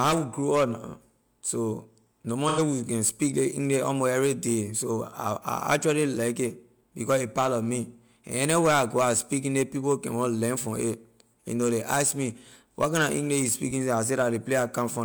how we grew up na so normally we can speak ley english almost everyday so I i I actually like it because a part of me and anywhere I go I speaking it people can want learn from it you know ley ask me where kind na english you speaking I say la ley place I come from